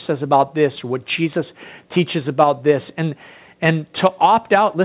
says about this or what Jesus teaches about this. And and to opt out,